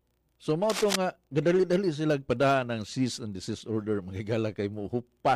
So mao to nga gadali-dali sila padaan ng cease and desist order magigala kay mo hupas